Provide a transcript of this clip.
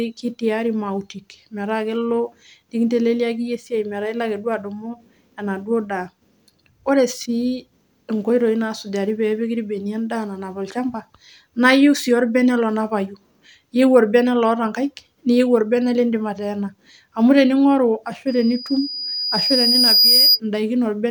kitiari imautik, metaa kelo nikinteleliaki iyie esiai metaa ilo aiteru adumu enaduo daa. Wore sii inkoitoi naasujari pee epiki irbeniak endaa nanap olchamba, nayiou sii orbene, lonapai. Iyieu orbene loota inkaik, niyieu orbene liindim ateena. Amu teningoru ashu tenitum, ashu teninapie indaikin orbene